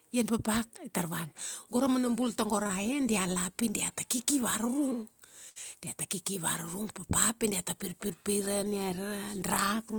Ian papa, itar vana. Go ra mana bul tago ra e, dia la pi diata kiki varurung. Diata kiki varurung papa pi diata pirpir ane ra drug,